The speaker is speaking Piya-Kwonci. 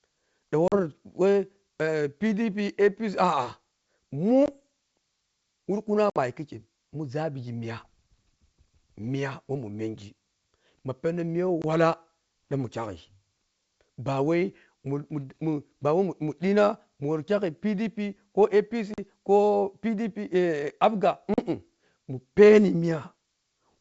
dhang wara wah papa. Ape “aa” mu wurkunawa yhigikkhum mun ʒabigi miya miya wah mun mengi ma penna moya wah walla dhan mun kyagi ba wai muri mu mu bawa au dhina kyagi pap ko apc ko pdp “aa” abga um mun pehni miya